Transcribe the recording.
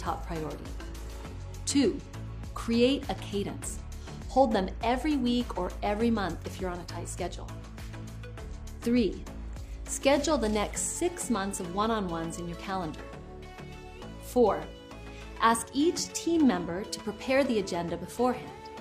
top priority. Two, create a cadence. Hold them every week or every month if you're on a tight schedule. Three, schedule the next six months of one on ones in your calendar. Four, ask each team member to prepare the agenda beforehand.